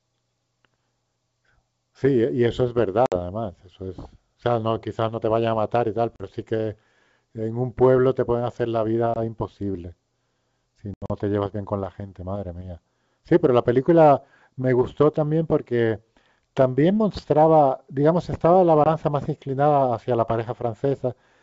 sí, y eso es verdad, además. Eso es, o sea, no, quizás no te vayan a matar y tal, pero sí que En un pueblo te pueden hacer la vida imposible si no te llevas bien con la gente, madre mía. Sí, pero la película me gustó también porque también mostraba, digamos, estaba la balanza más inclinada hacia la pareja francesa,